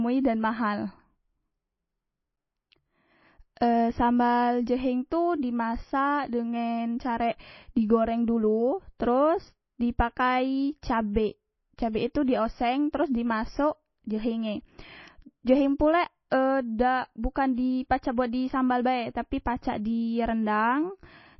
temui dan mahal e sambal jeheng tu di masak dengen carek di goreng dulu teros dipakai cabe cabek e tu di oseng teros dimasok jeheng jeheng pulek e dak bukan di pacak buat di sambal bae tapi pacak di rendang